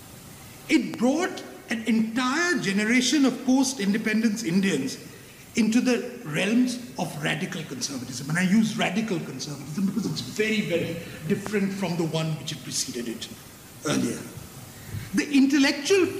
It brought an entire generation of post-independence Indians into the realms of radical conservatism. And I use radical conservatism because it's very, very different from the one which had preceded it earlier. The intellectual